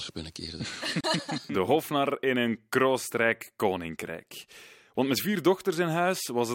ben ik eerder. De hofnar in een kroostrijk koninkrijk. Want met vier dochters in huis was